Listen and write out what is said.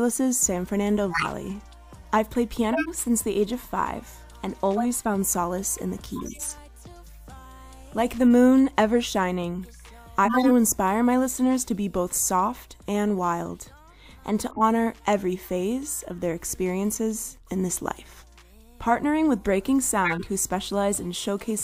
Angeles' San Fernando Valley. I've played piano since the age of five and always found solace in the keys. Like the moon ever shining, I to inspire my listeners to be both soft and wild, and to honor every phase of their experiences in this life. Partnering with Breaking Sound, who specialize in showcasing